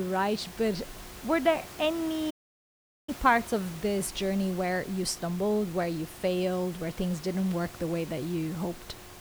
right? But were there any parts of this journey where you stumbled, where you failed, where things didn't work the way that you hoped?